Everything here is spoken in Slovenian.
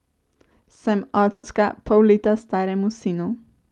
Sem očka pol leta staremu sinu.